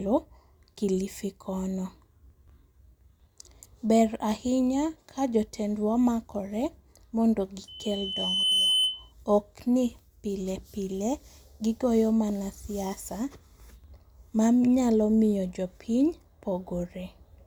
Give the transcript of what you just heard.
Kilifi kono. Ber ahinya kajotendwa makore mondo gikel dongruok okni pile pile gikoyo mana siasa manyalo miyo jopiny pogore.